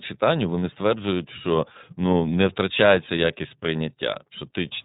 скорочитанню, вони стверджують, що ну, не втрачається якість прийняття, що ти